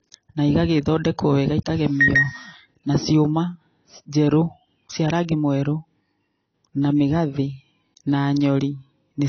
na igagĩthondekwo wega ikagemio na ciuma njerũ cia rangi mwerũ, na mĩgathĩ na nyori